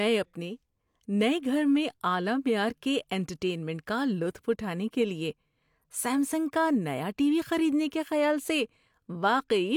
میں اپنے نئے گھر میں اعلی معیار کے انٹرٹینمنٹ کا لطف اٹھانے کے لیے سیمسنگ کا نیا ٹی وی خریدنے کے خیال سے واقعی